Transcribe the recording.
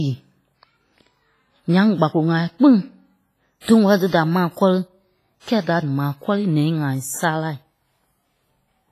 Ǹyaŋ gbakolo ŋai kpîŋ dí ŋ̀wɛli dí da ma kɔ́ri, kɛ́ɛ da m̀aa kɔ́rii nɛnî ŋai sârai.